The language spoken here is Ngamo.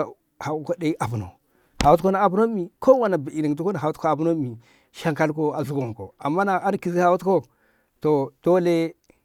hawot ko ɗoi afno hawot ko na afnonmi ko wana ba'i ni nduko na hawot ko afnon mi hankaliko a zugonko amma na an kizi hawot ko to dole.